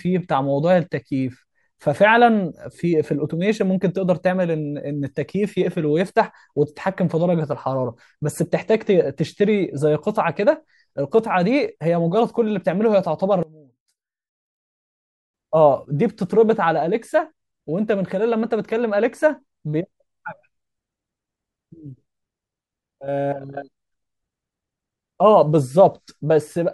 فيه بتاع موضوع التكييف ففعلا في في الاوتوميشن ممكن تقدر تعمل ان ان التكييف يقفل ويفتح وتتحكم في درجة الحرارة بس بتحتاج ت- تشتري زي قطعة كده القطعة دي هي مجرد كل اللي بتعمله هي تعتبر ريموت اه دي بتتربط على اليكسا وانت من خلال لما انت بتكلم اليكسا بي... آه، اه بالظبط بس بقى-